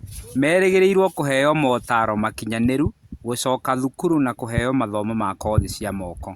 Merĩgĩrĩirwo kũheo motaro makinyanĩru, gũcoka thukuru na kũheo mathomo ma kothi cia moko